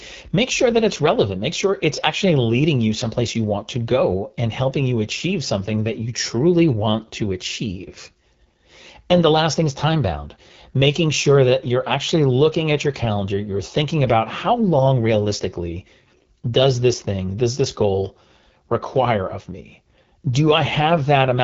Make sure that it's relevant. Make sure it's actually leading you someplace you want to go and helping you achieve something that you truly want to achieve. And the last thing is time bound, making sure that you're actually looking at your calendar, you're thinking about how long realistically does this thing, does this goal require of me? Do I have that amount